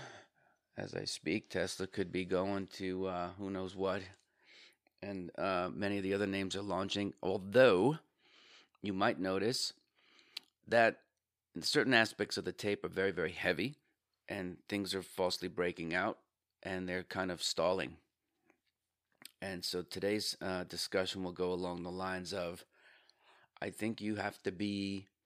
As I speak, Tesla could be going to uh, who knows what, and uh, many of the other names are launching. Although you might notice that certain aspects of the tape are very, very heavy, and things are falsely breaking out, and they're kind of stalling. And so today's uh, discussion will go along the lines of I think you have to be,